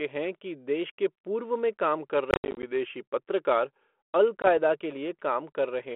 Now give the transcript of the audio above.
हैं कि देश के पूर्व में काम कर रहे विदेशी पत्रकार, अल कायदा के लिए काम कर रहे